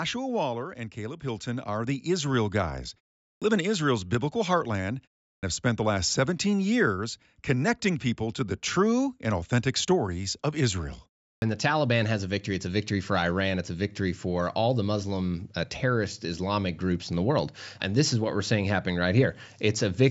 Joshua Waller and Caleb Hilton are the Israel guys. They live in Israel's biblical heartland have spent the last 17 years connecting people to the true and authentic stories of Israel when the Taliban has a victory, it's a victory for Iran. It's a victory for all the Muslim uh, terrorist Islamic groups in the world. And this is what we're seeing happening right here. It's a